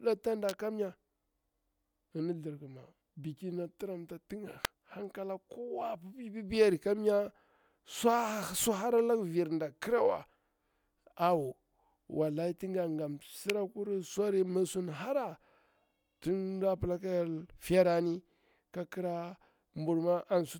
aboni gini thlirkima bikina tiralm ta hankala kowa pipipiyari kamya vir ginda sun hara laka kirawa awo, wallahi tinga snsira kuru swari virda kira wa, mi su hara tig da pila ka hyel firari kamnya bur ma an suti